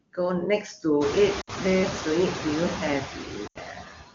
go on next to it next to it do you have a uh